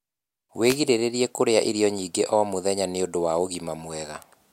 wĩgirĩrĩrie kurĩa irio nyingĩ o mũthenya nĩũndũ wa ũgima mwega